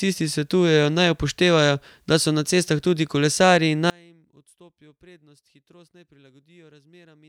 policisti svetujejo, naj upoštevajo, da so na cestah tudi kolesarji, in naj jim odstopijo prednost, hitrost naj prilagodijo razmeram